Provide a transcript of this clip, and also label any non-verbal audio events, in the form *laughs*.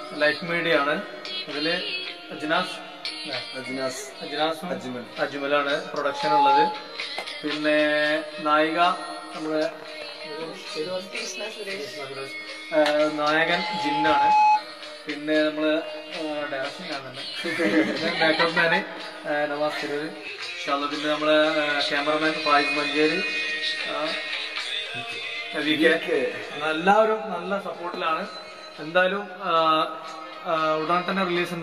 life media ആണ് ഇതില് Ajnas Ajmal അജ്മലാണ് production ഉള്ളത് പിന്നെ നായിക നമ്മുടെ നായകൻ ജിന്നാണ് പിന്നെ നമ്മള് *laughs* പിന്നെ നമ്മള് ക്യാമറമാൻ ഫായിസ് മഞ്ചേരി എല്ലാവരും നല്ല സപ്പോർട്ടിലാണ് എന്തായാലും ഉടൻ തന്നെ റിലീസ്